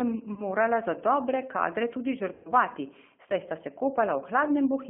morala za dobre kadre tudi žrtvovati, saj sta se kopala v hladnem